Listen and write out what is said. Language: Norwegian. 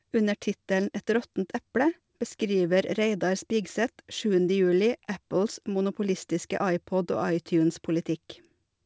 Under tittelen "Et råttent eple" beskriver Reidar Spigseth 7. juli Apples monopolistiske iPod- og iTunes-politikk.